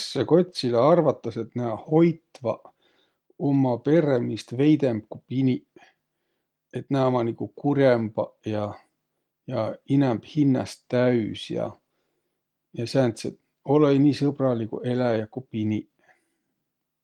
Kassõ kotsilõ arvatas, et nä hoitvaq umma perremiist veidemb ku piniq. Et nä ummaq nigu kur'õmbaq ja inämb hinnäst täüs ja, ja sääntseq, olõ-õi nii sõbraliguq eläjäq ku piniq.